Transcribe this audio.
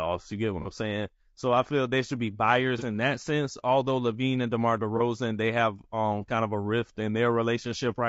playoffs. You get what I'm saying? So I feel they should be buyers in that sense. Although LaVine and DeMar DeRozan, they have um kind of a rift in their relationship right